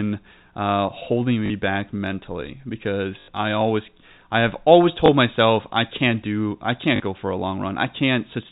uh, holding me back mentally because I always I have always told myself I can't do I can't go for a long run. I can't